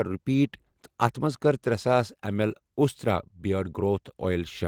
repeat تہٕ اتھ مَنٛز کر ترے ساس M L Ustraa beard growth oil